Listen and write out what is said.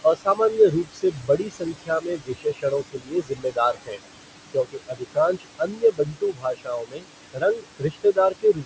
असामान्य रूप से बड़ी संख्या में विशेषणों के लिए ज़िम्मेदार हैं, क्योंकि अधिकांश अन्य बँटू भाषाओं में रंग रिश्तेदार के रूप